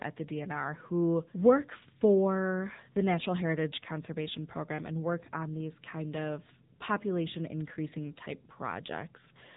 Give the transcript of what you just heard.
at the DNR who work for the Natural Heritage Conservation Program and work on these kind of population increasing type projects.